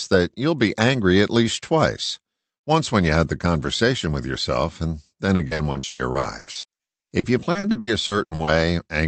that you'll be angry at least twice. Once when you had the conversation with yourself, and then again when she arrives. If you plan to be a certain way,